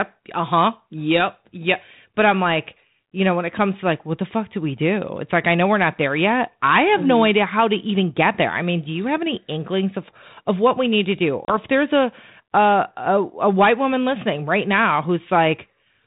uh huh, yep, yep. But I'm like, you know, when it comes to like, what the fuck do we do? It's like I know we're not there yet. I have mm-hmm. no idea how to even get there. I mean, do you have any inklings of of what we need to do, or if there's a a, a, a white woman listening right now who's like,